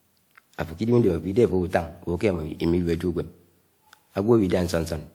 áfo ké ídém ídém áfo, idéhé áfo áwu után úwo ƙe émmo imilú éti úgwem, ágwo áwidá ṉsánsán